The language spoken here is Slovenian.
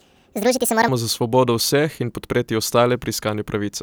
Združiti se moramo za svobodo vseh in podpreti ostale pri iskanju pravice.